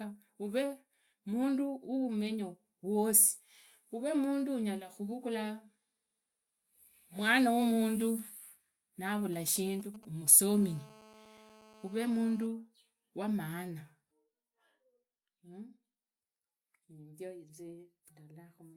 mundu wulumenyo vwisi ureemunda unyala khurugula mwana wumundu navulashindu umusominye uremundu wamaana nindionzi ndayanza.